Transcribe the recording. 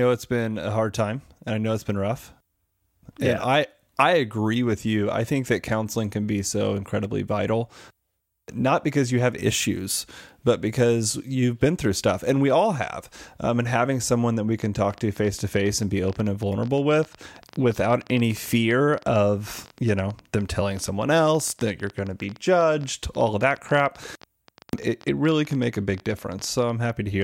know it's been a hard time, and I know it's been rough. Yeah. And I I agree with you. I think that counseling can be so incredibly vital, not because you have issues, but because you've been through stuff, and we all have. Um, and having someone that we can talk to face to face and be open and vulnerable with, without any fear of you know them telling someone else that you're going to be judged, all of that crap it, it really can make a big difference. So I'm happy to hear